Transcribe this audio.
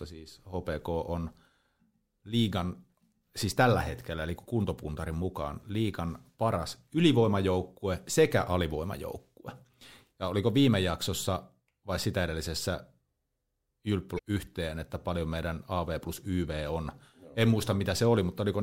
siis HPK on liigan, siis tällä hetkellä, eli kuntopuntarin mukaan, liikan paras ylivoimajoukkue sekä alivoimajoukkue. Ja oliko viime jaksossa vai sitä edellisessä Jylppu yhteen, että paljon meidän AV plus YV on. Joo. En muista mitä se oli, mutta oliko